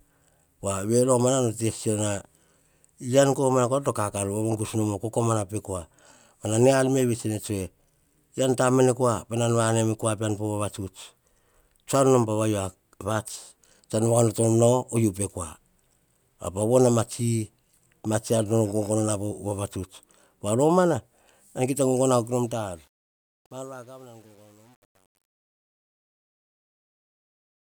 pa romana te sisiona, eyian komana to kakar, gus komana po kua, mia ar ve yi, tse ne tsue yian taman ne kua pa na va nau e kua pean po va vatsuts, tsua nom pa va yiu vats ka va onoto yiu pe kua, pa von a matsi ar no gona po va vatsuts pa romana, kita gon gonom akuk nom ta ar mar va kav nan gon gonom pa ta te po va vatsuts ka tsi no gono